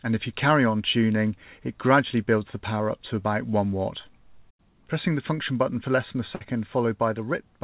and if you carry on tuning it gradually builds the power up to about 1 watt. Pressing the function button for less than a second followed by the RIT